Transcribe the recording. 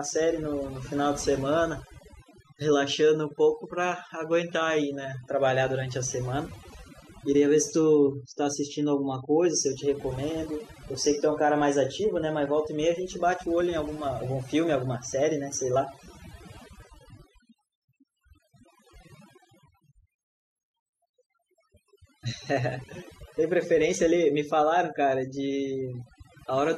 série no, no final de semana, relaxando um pouco pra aguentar aí, né? Trabalhar durante a semana. iria ver se tu, tu tá assistindo alguma coisa, se eu te recomendo. Eu sei que tu é um cara mais ativo, né? Mas volta e meia a gente bate o olho em alguma, algum filme, alguma série, né? Sei lá. Tem preferência ali? Me falaram, cara, de A Hora